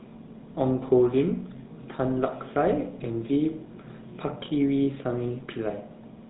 Ong Poh Lim Tan Lark Sye and V Pakirisamy Pillai